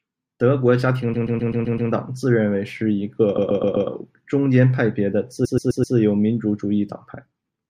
德国家庭党自认为是一个中间派别的自由民主主义党派。